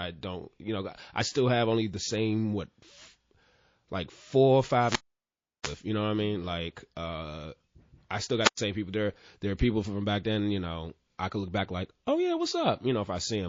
I don't. You know, I still have only the same what. like four or five you know what I mean? Like, uh, I still same people there. There are people from back then, you know, I could look back like, oh yeah, what's up? You know, if I see them,